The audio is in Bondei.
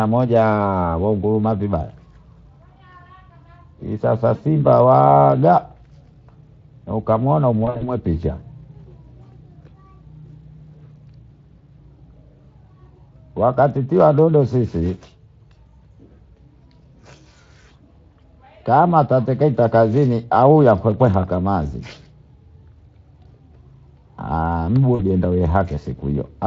waungolumavibaya isasasimbawaga ikagamuonamwapicha wakatitiwadodosisi kamaatateketakazini auyahakuwaakamaze